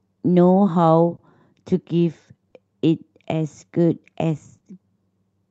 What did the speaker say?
know how to give it as good as